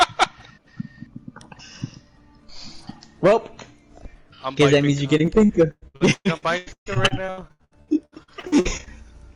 well, i that means you're getting Finca. Looks like I'm buying Finca right now. you